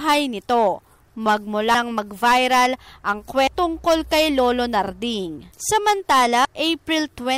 nito. Magmula nang mag-viral ang kwento tungkol kay Lolo Narding. Samantala, April